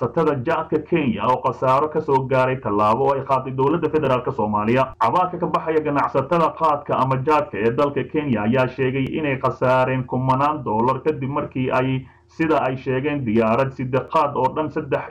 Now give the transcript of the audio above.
ganacsatada jaadka kenya oo khasaaro kasoo gaaray tallaabo oo ay qaaday dowladda federaalk soomaaliya cabaadka ka baxaya ganacsatada qaadka ama jaadka ee dalka kenya ayaa sheegay inay khasaareen kumanaan doolar kadib markii ay sida ay sheegeen diyaarad sideqaad oo dhan saddex